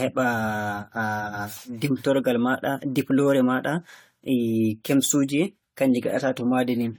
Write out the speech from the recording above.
heɓa diftorgal maaɗa e ndifloore maaɗa e kemsuuje kannje ngaɗataa to mahdi ndin